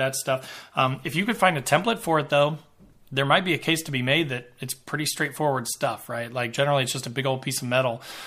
that stuff. Um, if you could find a template for it, though, there might be a case to be made that it's pretty straightforward stuff, right? Like generally, it's just a big old piece of metal.